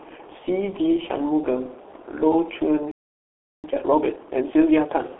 Se Ve Shanmugam Loh Choo Kiat Robert and Sylvia Tan